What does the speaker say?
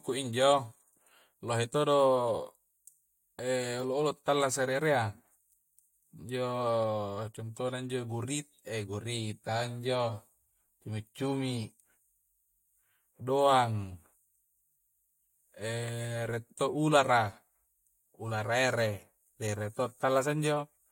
injo lohe todo holo-holo tallasa ri area. injo contohna njo gurit gurita injo cumi-cumi, doang, rie to ulara, ulara ere rele to tallasa injo